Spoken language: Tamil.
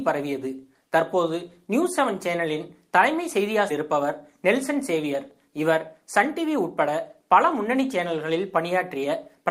பரவியது தற்போது நியூஸ் செவன் சேனலின் தலைமை செய்தியாசிரியர் இருப்பவர் நெல்சன் சேவியர் இவர் சன் டிவி உட்பட பல முன்னணி சேனல்களில் பணியாற்றிய